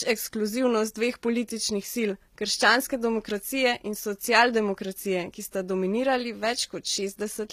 ekskluzivnost dveh političnih sil, krščanske demokracije in socialdemokracije, ki sta dominirali več kot šestdeset